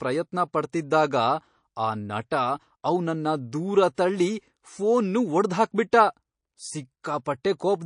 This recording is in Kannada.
ಪ್ರಯತ್ನ ಪಡ್ತಿದ್ದಾಗ ಆ ನಟ ಅವ್ನನ್ನ ದೂರ ತಳ್ಳಿ ಫೋನ್ನೂ ಒಡ್ದ್ಹಾಕ್ಬಿಟ್ಟ. ಸಿಕ್ಕಾಪಟ್ಟೆ